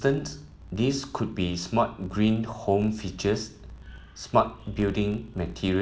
instanced these could be smart green home features smart building materials